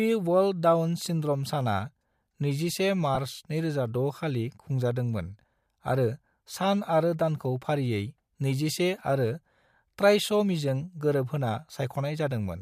World Down syndrome सानआ 21 March 2006 खालि खुंजादोंमोन आरो सान आरो दानखौ फारियै 21 आरो ट्राइस'मीजों गोरोबहोना सायख'नाय जादोंमोन।